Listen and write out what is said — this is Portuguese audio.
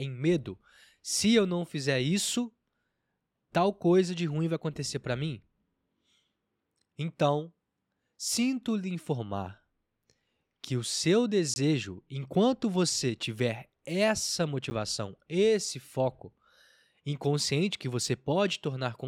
em medo, se eu não fizer isso, tal coisa de ruim vai acontecer para mim? Então, sinto lhe informar que o seu desejo, enquanto você tiver essa motivação, esse foco inconsciente que você pode tornar